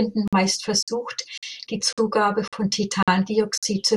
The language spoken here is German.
meist versucht, die Zugabe von Titandioxid zu